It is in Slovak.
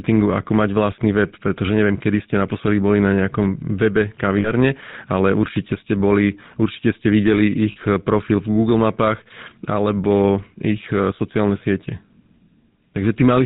marketingu, ako mať vlastný web, pretože neviem, kedy ste naposledy boli na nejakom webe kaviarne, ale určite ste boli, určite ste videli ich e, profil v Google mapách alebo ich e, sociálne siete. Takže tí mali